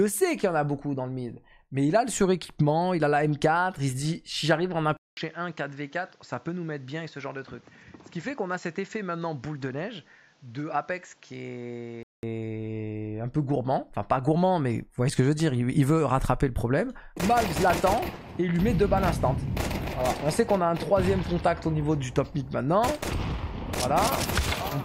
le sait qu'il y en a beaucoup dans le mid. Mais il a le suréquipement, il a la M4, il se dit si j'arrive à en accrocher un 4v4, ça peut nous mettre bien et ce genre de truc. Ce qui fait qu'on a cet effet maintenant boule de neige de Apex qui est un peu gourmand, enfin pas gourmand mais vous voyez ce que je veux dire, il veut rattraper le problème. Malz l'attend et lui met deux balles instant. On sait qu'on a un troisième contact au niveau du top mid maintenant. Voilà. On